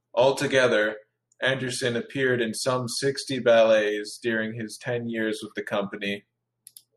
Altogether, Andersen appeared in some sixty ballets during his ten years with the company.